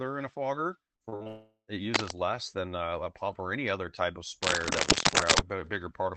in a fogger for it uses less than uh, a pump or any other type of sprayer that will spray out bigger particle